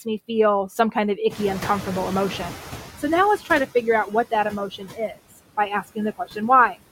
me feel some kind of icky, uncomfortable emotion. So now let's try to figure out what that emotion is by asking the question why.